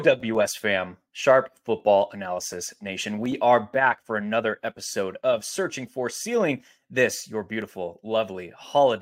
OWS fam, Sharp Football Analysis Nation. We are back for another episode of Searching for Ceiling. This, your beautiful, lovely holiday